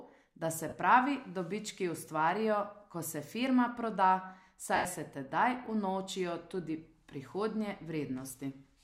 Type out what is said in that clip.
da se pravi dobički ustvarijo, ko se firma proda, saj se tedaj unovčijo tudi prihodnje vrednosti.